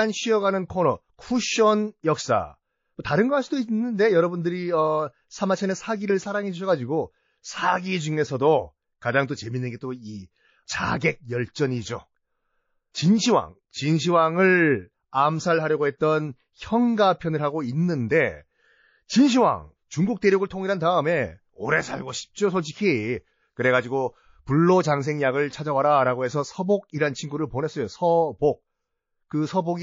쉬어가는 코너 쿠션 역사. 뭐 다른 거 할 수도 있는데 여러분들이 어, 사마천의 사기를 사랑해 주셔가지고 사기 중에서도 가장 또 재밌는 게 또 이 자객 열전이죠. 진시황, 진시황을 암살하려고 했던 형가편을 하고 있는데 진시황 중국 대륙을 통일한 다음에 오래 살고 싶죠, 솔직히. 그래가지고 불로장생약을 찾아와라라고 해서 서복이란 친구를 보냈어요. 서복. 그 서복이